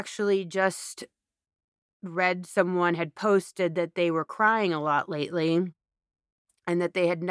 actually just read someone had posted that they were crying a lot lately and that they had